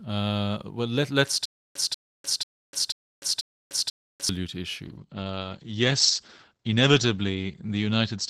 Uh, well, let let's start absolute issue. Uh, yes, inevitably, the United